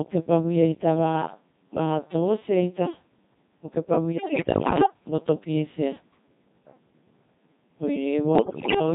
okepavuia ita va tovosia ita, okepavu iaitava votopiesia oire